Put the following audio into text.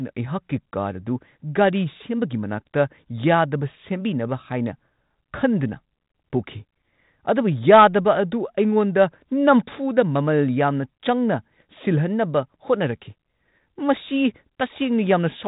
ꯑꯩꯍꯥꯛꯀꯤ ꯀꯥꯔ ꯑꯗꯨ ꯒꯥꯔꯤ ꯁꯦꯝꯕꯒꯤ ꯃꯅꯥꯛꯇ ꯌꯥꯗꯕ ꯁꯦꯝꯕꯤꯅꯕ ꯍꯥꯏꯅ ꯈꯟꯗꯨꯅ ꯄꯨꯈꯤ, ꯑꯗꯨꯕꯨ ꯌꯥꯗꯕ ꯑꯗꯨ ꯑꯩꯉꯣꯟꯗ ꯅꯝꯐꯨꯗ ꯃꯃꯜ ꯌꯥꯝꯅ ꯆꯪꯅ ꯁꯤꯜꯍꯟꯅꯕ ꯍꯣꯠꯅꯔꯛꯈꯤ ! ꯃꯁꯤ ꯇꯁꯦꯡꯅ ꯌꯥꯝꯅ